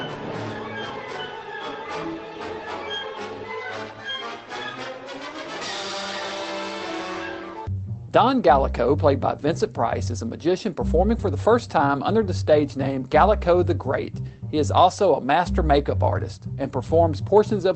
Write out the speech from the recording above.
Don Gallico, played by Vincent Price, is a magician performing for the first time under the stage name Gallico the Great. He is also a master makeup artist and performs portions of